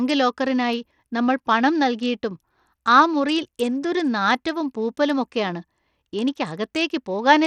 ലോക്കറിനായി നമ്മൾ പണം നൽകിയിട്ടും, ആ മുറിയിൽ എന്തൊരു നാറ്റവും പൂപ്പലും ഒക്കെയാണ് , എനിക്ക് അകത്തേക്ക് പോകാനേ